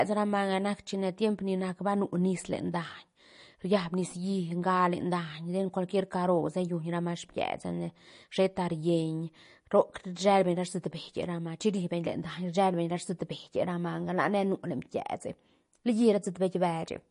ra manga nac chine tiemp ni nac ba nu nis len daiñ riab nicií rga len daiñ den cual quier caro se guñ ra manga ptiese ne sheta rien roc rshel beñ ra sutbeï ra manga, chin ri beñ len daiñ rshel beñ ra sutbeïe ra manga lane nu len ptiese liyi ra sutbeï beche,